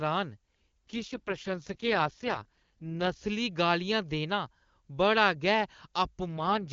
दुरान किश प्रशंसकें आसेआ नस्ली गालियां देना बड़ा गै अपमानजनक